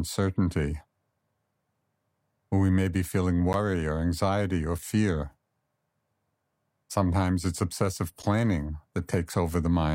uncertainty. Or we may be feeling worry or anxiety or fear. Sometimes it's obsessive planning that takes over the mind